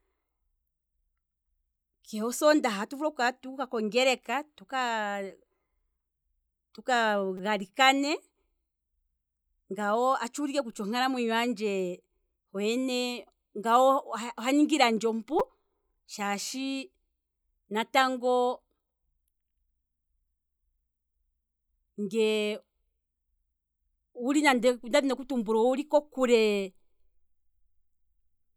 keshe osoondaha atu vulu oku kala tuuka kongeleka tuka galikane, ngano atshuulike kutya onkalamwenyo handje hoyene ngawo oha ningilandje ompu, shaashi natango nge onda dhini okutumbula owuli ko kule